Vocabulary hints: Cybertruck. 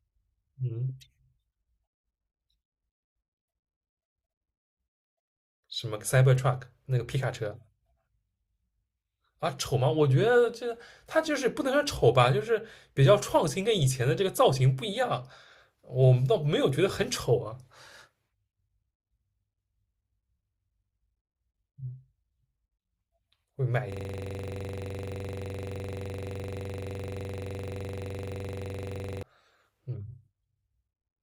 嗯，什么 Cybertruck 那个皮卡车啊，丑吗？我觉得这它就是不能说丑吧，就是比较创新，跟以前的这个造型不一样，我们倒没有觉得很丑啊，会卖已嗯